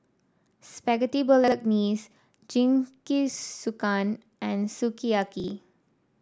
Spaghetti Bolognese Jingisukan and Sukiyaki